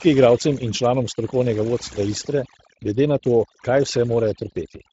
igralcem in članom strokovnega vodstva Istre, glede na to, kaj vse morajo trpeti.